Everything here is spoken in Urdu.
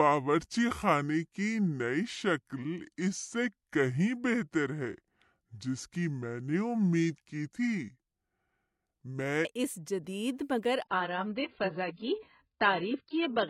باورچی خانے کی نئی شکل اس سے کہیں بہتر ہے جس کی میں نے امید کی تھی۔ میں اس جدید مگر آرام دہ فضا کی تعریف کیے بغیر نہیں رہ سکتا جو حاصل کی گئی